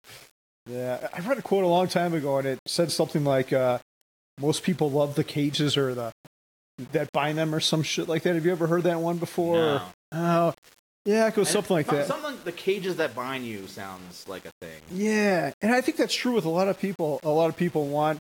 Yeah, I read a quote a long time ago, and it said something like, uh, "Most people love the cages or the that bind them or some shit like that." Have you ever heard that one before? No. Uh, yeah, it goes and something like that. Something like the cages that bind you sounds like a thing. Yeah, and I think that's true with a lot of people. A lot of people want